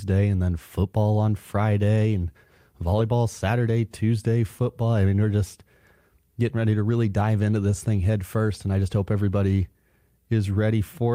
Tuesday, and then football on Friday, and volleyball Saturday, Tuesday, football. I mean, we're just getting ready to really dive into this thing head first. And I just hope everybody is ready for